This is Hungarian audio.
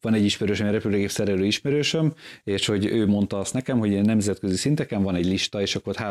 Van egy ismerősöm, egy repülőgép szerelő ismerősöm, és hogy ő mondta azt nekem, hogy ilyen nemzetközi szinteken van egy lista, és akkor három